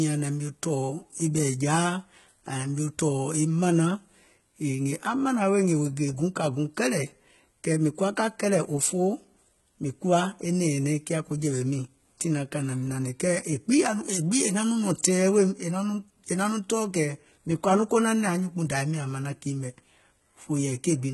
nyaŋ naŋ mio tɔ̀ɔ̀ e ɓɛ̀ɛ̀jȧa, ȧŋ mio tɔ̀ɔ̀ e mànaŋ, yèè aŋ manȧŋ wèè ngèè guùŋ ka kɛlɛ̀, kɛɛ mìŋ kuwa ka kɛlɛ̀ òfoo mìŋ kuwa e nɛ̀ŋ nyɛ̀nɛŋ kiȧ ko jɛ̀wɛ̀ miìŋ, tiŋ naŋ kanaŋ mìŋ naŋ hnè, kɛɛ e gbiŋ naŋ nɔŋ, e gbiŋ yaȧ tɛ̀ɛ̀ weèim, è naŋ nɔŋ kɛ̀ mìŋ kɔ̀ȧ nɔŋ ko nanɛ̀ŋ anyuùnkpùuŋ dȧwiim nyȧŋ ȧŋ manaŋ kii mɛ̀, soo yɛ̀ì keì bi